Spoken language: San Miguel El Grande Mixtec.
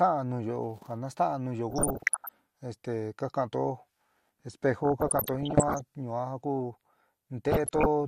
sta'an nuúyo ja nasta'án nuúyo ku este kaka'antó espejo ka ka'anto jin ñua, ñua ku nteéto